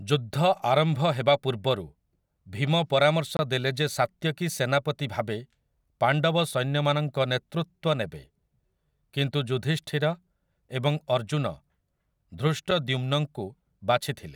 ଯୁଦ୍ଧ ଆରମ୍ଭ ହେବା ପୂର୍ବରୁ, ଭୀମ ପରାମର୍ଶ ଦେଲେ ଯେ ସାତ୍ୟକୀ ସେନାପତି ଭାବେ ପାଣ୍ଡବ ସୈନ୍ୟମାନଙ୍କ ନେତୃତ୍ୱ ନେବେ, କିନ୍ତୁ ଯୁଧିଷ୍ଠିର ଏବଂ ଅର୍ଜୁନ ଧୃଷ୍ଟଦ୍ୟୁମ୍ନଙ୍କୁ ବାଛିଥିଲେ ।